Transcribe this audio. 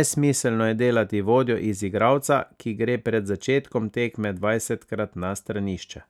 Nesmiselno je delati vodjo iz igralca, ki gre pred začetkom tekme dvajsetkrat na stranišče.